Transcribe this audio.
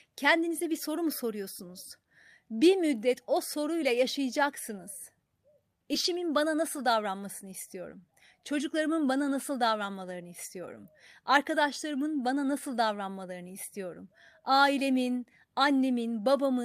Kendinize bir soru mu soruyorsunuz? bir müddet o soruyla yaşayacaksınız. Eşimin bana nasıl davranmasını istiyorum. Çocuklarımın bana nasıl davranmalarını istiyorum. Arkadaşlarımın bana nasıl davranmalarını istiyorum. Ailemin, annemin, babamın